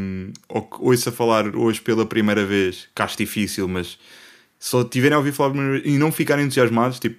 hum, ou ouça falar hoje pela primeira vez, que acho difícil, mas só tiverem a ouvir falar e não ficarem entusiasmados, tipo,